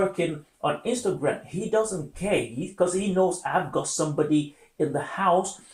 twerking on Instagram. He doesn't care because he, he knows I've got somebody in the house